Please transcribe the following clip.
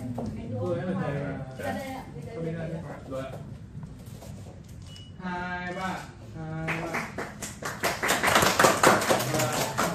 rồi hai ba hai